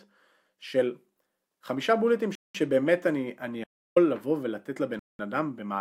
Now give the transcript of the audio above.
של חמישה בולטים שבאמת אני, אני יכול לבוא ולתת לבן אדם